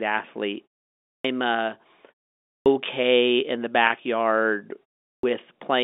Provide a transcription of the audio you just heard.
athlete. I'm a uh, okay in the backyard with